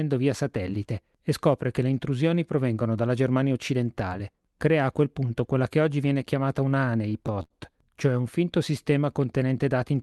via satellite e scopre che le intrusioni provengono dalla Germania occidentale. Crea a quel punto quella che oggi viene chiamata una honeypot, cioè un finto sistema contenente dati